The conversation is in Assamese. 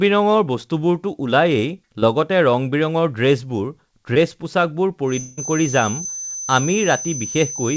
ৰং-বিৰঙৰ বস্তুবোৰতো ওলায়ে লগতে ৰং-বিৰঙৰ ড্ৰেছবোৰ ড্ৰেছ -পোছাকবোৰ পৰিধান কৰি যাম আমি ৰাতি বিশেষকৈ